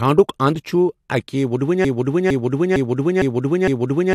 ٹھانٛڈک انٛد چُھ اكہِ وٕڈونین